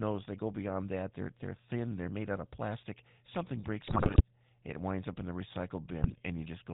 knows, they go beyond that. They're they're thin. They're made out of plastic. Something breaks on it. It winds up in the recycle bin and you just go